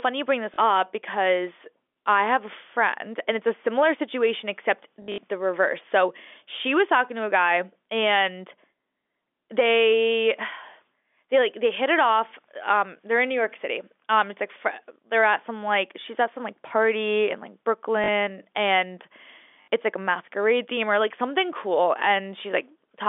funny you bring this up because I have a friend and it's a similar situation except the the reverse. So she was talking to a guy and they they like they hit it off. Um, they're in New York City. Um, it's like fr- they're at some like she's at some like party in like Brooklyn and it's like a masquerade theme or like something cool. And she's like